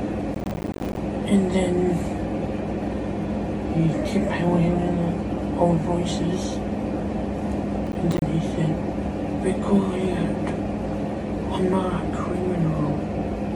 and then he kept howling in old voices. And then he said, Be quiet, I'm not a criminal.